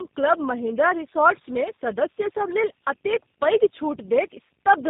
club Mahindra रिसॉर्ट्समे सदस्यसभ लेल एतेक पैघ छूट देखि स्तब्ध